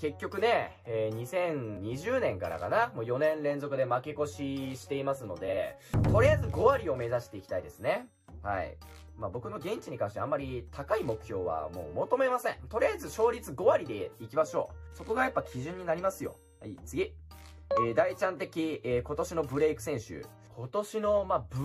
結局ね、えー、2020年からかな、もう4年連続で負け越ししていますので、とりあえず5割を目指していきたいですね。はい。まあ僕の現地に関してあんまり高い目標はもう求めません。とりあえず勝率5割でいきましょう。そこがやっぱ基準になりますよ。はい、次。えー、大ちゃん的、えー、今年のブレイク選手。今年の、まあ、ブ